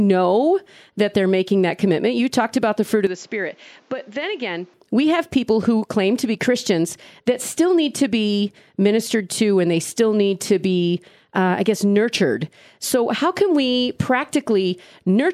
know that they're making that commitment? You talked about the fruit of the Spirit. But then again, we have people who claim to be Christians that still need to be ministered to and they still need to be, uh, I guess, nurtured. So, how can we practically nurture